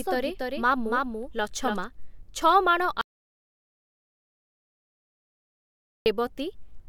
ଭିତରେ ମାମୁଁ ଲଛମା, ଛ ମାଣ ରେବତୀ,